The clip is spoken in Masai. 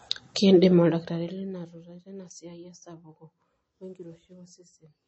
kiindim oldakitari lino atuutai teina siai esapuko wenkiroshi osesen